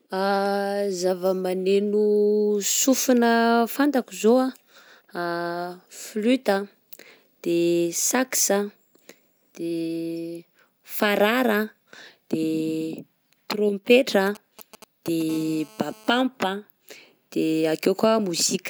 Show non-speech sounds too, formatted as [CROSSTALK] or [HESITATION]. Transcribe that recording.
[HESITATION] Zava-maneno sofina fantako zô a: [HESITATION] flute a, de saksa a, de farara a, de trompetra, de bapampa, de ake koa mozika.